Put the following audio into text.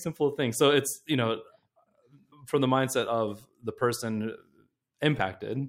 simple thing so it's you know from the mindset of the person impacted